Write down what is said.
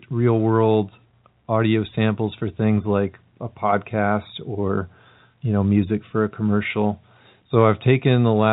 real world audio samples for things like a podcast or you know music for a commercial so i've taken the